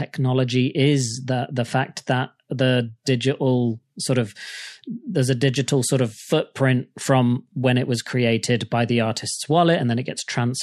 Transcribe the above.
technology is the the fact that the digital sort of there's a digital sort of footprint from when it was created by the artist's wallet and then it gets transferred